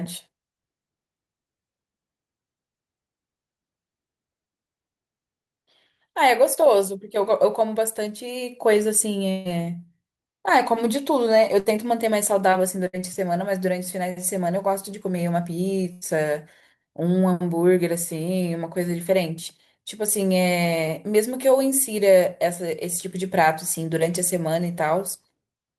Ah, é gostoso, porque eu, go- eu como bastante coisa assim, é... Ah, eu como de tudo, né? Eu tento manter mais saudável, assim, durante a semana, mas durante os finais de semana eu gosto de comer uma pizza, um hambúrguer assim, uma coisa diferente. Tipo assim, é, mesmo que eu insira essa- esse tipo de prato assim durante a semana e tal,